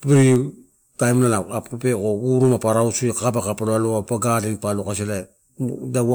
freetime nulau pa arausia kakabaka polo arausia, gaden pa alo kasi ela ida uwaka